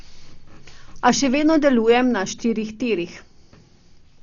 A še vedno delujem na štirih tirih.